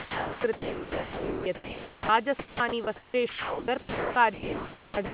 संस्कृतिं प्रतिबिम्बयति, राजस्थानीवस्त्रेषु दर्पणकार्यं,